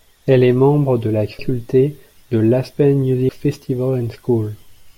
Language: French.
Elle est membre de la faculté de l'Aspen Music Festival and School.